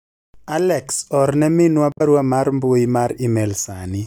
Alex orne minwa barua mar mbui mar email sani